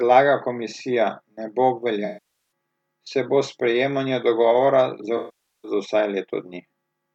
predlaga komisija, ne bo obveljala, se bo sprejemanje dogovora za vsaj leto dni.